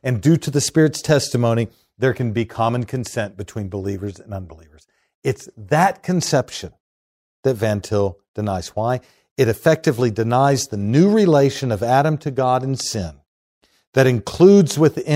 And due to the Spirit's testimony, there can be common consent between believers and unbelievers. It's that conception that Van Til denies. Why? It effectively denies the new relation of Adam to God in sin that includes within